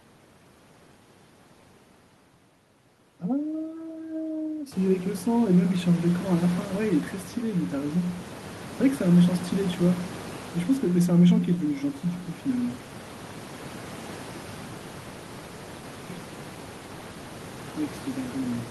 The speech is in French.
Ah, c'est celui avec le sang, et même il change de camp à la fin. Ouais, il est très stylé, lui, t'as raison. C'est vrai que c'est un méchant stylé, tu vois. Mais je pense que mais c'est un méchant qui est devenu gentil, du coup, finalement. Ouais, qui se faisait un peu manipuler,